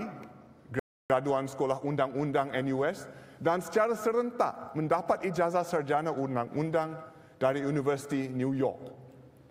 graduan Sekolah Undang-Undang NUS dan secara serentak mendapat ijazah sarjana undang-undang dari Universiti New York